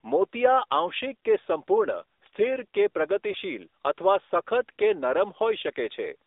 મોતિયા આંશિક કે સંપૂર્ણ, સ્થિર કે પ્રગતિશીલ, અથવા સખત કે નરમ હોઈ શકે છે.